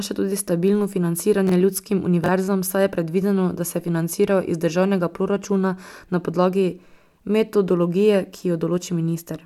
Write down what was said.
tudi stabilno financiranje ljudskim univerzam, saj je predvideno, da se financirajo iz državnega proračuna na podlagi metodologije, ki jo določi minister.